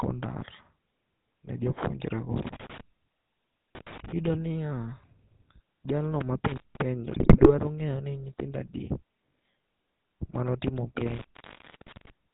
sekondar ne jopuonjre go. Iyudoniya jalno mapenjo penjo dwarong'eyo ni nyithindo adi manotimo